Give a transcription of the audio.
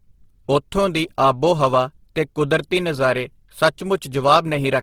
ਉਥੋਂ ਦੀ ਆਬੋ-ਹਵਾ ਤੇ ਕੁਦਰਤੀ ਨਜ਼ਾਰੇ ਸੱਚਮੁੱਚ ਜਵਾਬ ਨਹੀਂ